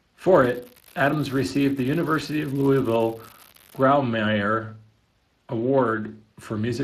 For it, Adams received the University of Louisville Grawemeyer Award for Music